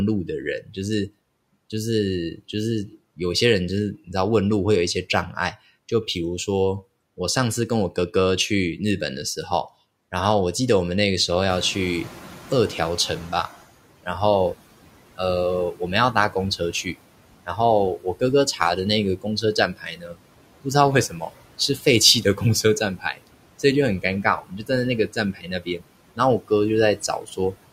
路的人。就是就是就是有些人就是你知道问路会有一些障碍。就譬如说，我上次跟我哥哥去日本的时候，然后我记得我们那个时候要去二条城吧，然后。呃，我们要搭公车去，然后我哥哥查的那个公车站牌呢，不知道为什么是废弃的公车站牌，所以就很尴尬，我们就站在那个站牌那边，然后我哥就在找说，